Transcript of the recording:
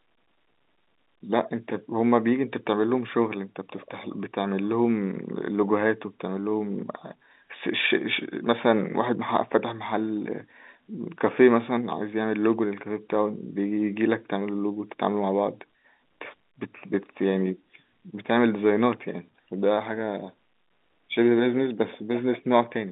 لا انت هما بيجي انت بتعمل لهم شغل انت بتفتح بتعمل لهم لوجوهات وبتعمل لهم ش... ش... ش... مثلا واحد محقق فتح محل كافيه مثلا عايز يعمل لوجو للكافيه بتاعه بيجي يجي لك تعمل له لوجو تتعاملوا مع بعض بت... بت... يعني بتعمل ديزاينات يعني ده حاجة شبه بيزنس بس بيزنس نوع تاني